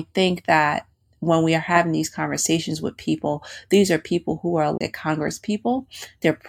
think that when we are having these conversations with people, these are people who are elected Congress people. They're